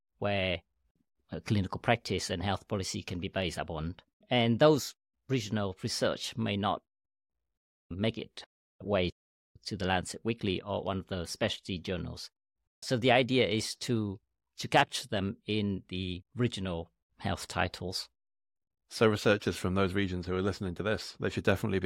where uh, clinical practice and health policy can be based upon. And those regional research may not make it way to the Lancet Weekly or one of the specialty journals. So the idea is to to capture them in the regional health titles so, researchers from those regions who are listening to this, they should definitely be